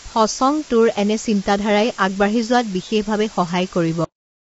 ফচং তোৰ এনে চিন্তাধাৰাই আগবাঢ়ি যোৱাত বিশেষ ভাৱে সহায় কৰিব